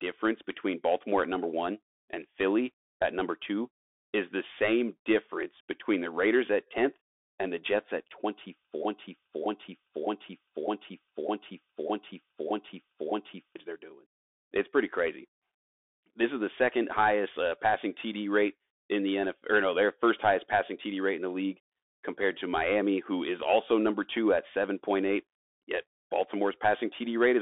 difference between Baltimore at number one and Philly at number two is the same difference between the Raiders at 10th and the Jets at 24th. damage they're doing. It's pretty crazy. This is the second highest uh, passing TD rate in the NFL, or no, their first highest passing TD rate in the league compared to Miami, who is also number two at 7.8. Yet Baltimore's passing TD rate is